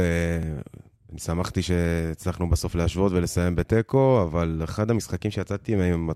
אה, אני שמחתי שהצלחנו בסוף להשוות ולסיים בתיקו, אבל אחד המשחקים שיצאתי מהם עם